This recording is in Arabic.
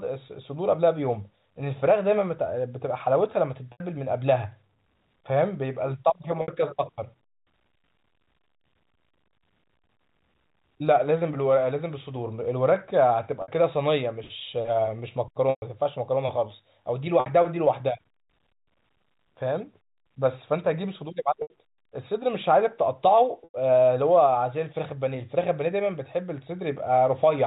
الص- الصدور قبلها بيوم ان الفراخ دايما مت... بتبقى حلاوتها لما تتبل من قبلها فاهم بيبقى الطعم فيها مركز اكتر لا لازم بالورق لازم بالصدور الوراك هتبقى كده صينيه مش مش مكرونه ما تنفعش مكرونه خالص او دي لوحدها ودي لوحدها فاهم بس فانت هتجيب الصدور يا معلم الصدر مش عايزك تقطعه آه، اللي هو زي الفراخ البانيه الفراخ البانيه دايما بتحب الصدر يبقى رفيع